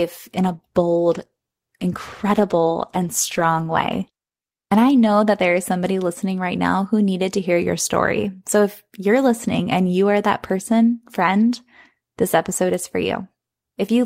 in a bold, incredible, and strong way. And I know that there is somebody listening right now who needed to hear your story. So if you're listening and you are that person, friend, this episode is for you. If you